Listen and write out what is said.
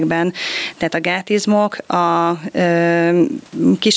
Tehát a gátizmok a ö,